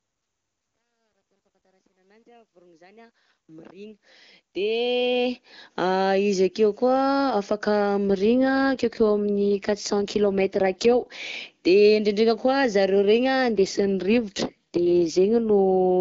ananjy igny satria araka ny fahanfataransena ananjy anh ny vorogna zany mirigna, de izy akeo koa anh afaka mirigna akeokeo amin'ny quatre cent kilomètre akeo, de ndraindraika koa zareo regny andesin'ny rivotra de zegny no